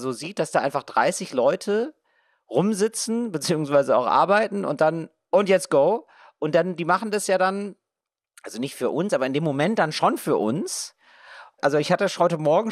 so sieht, dass da einfach 30 Leute rumsitzen, beziehungsweise auch arbeiten und dann, und jetzt go. Und dann, die machen das ja dann, also nicht für uns, aber in dem Moment dann schon für uns. Also ich hatte heute Morgen